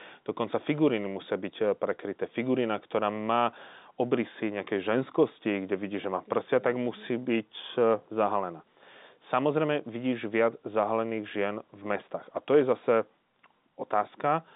Dokonca figuríny musia byť eh, prekryté. Figurína, ktorá má obrysy nejakej ženskosti, kde vidíš, že má prsia, tak musí byť uh, zahalená. Samozrejme vidíš viac zahalených žien v mestách. A to je zase otázka,